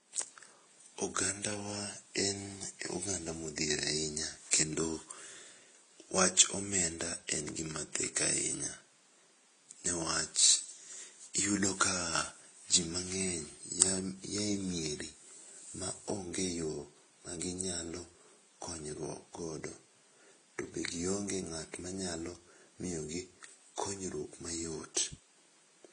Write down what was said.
Oganda wa en oganda ma odhier ahinya kendo wach omenda en gi ma theko ahinya ni wach iyudo ka ji mang'eny ya e mieri ma onge yoo ma gi nyalo konyo go to be gi onge kata ng'a ma nya miyo gi konyruok mayot.